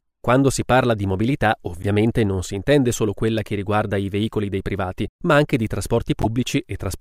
Quando si parla di mobilità ovviamente non si intende solo quella che riguarda i veicoli dei privati, ma anche di trasporti pubblici e trasporto